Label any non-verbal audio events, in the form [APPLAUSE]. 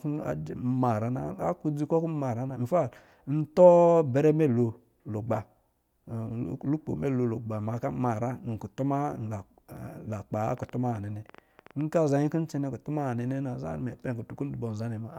kɔ̄ nma nyra na aklodzi kɔ̄ kɔ̄ nma nyra na [UNINTELLIGIBLE] ntɔ bɛrɛ mɛ lo lugba lukpo mɛlo lu gba ka ma nyra nkutuma [HESITATION] lakpa akutuma nwa nne nnɛ nke aza manyi kɔ̄ ncɛnɛ kutumɛ nwa nnɛ nnɛ na za na pɛ kutu kɔ̄ ndɔ bɔ nzanne nnɛ muna